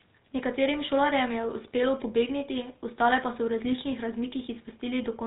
Nekaterim šolarjem je uspelo pobegniti, ostale pa so v različnih razmikih izpustili do